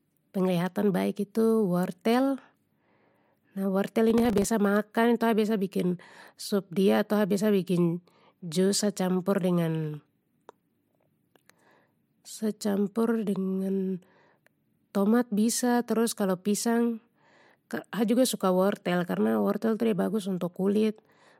penglihatan baik itu wortel, nah wortel ini ha biasa makan itu ha biasa bikin sup dia atau ha biasa bikin jus sa campur dengan, sa campur dengan, tomat bisa trus kalo pisang, ha juga suka wortel karna wortel itu de bagus kulit,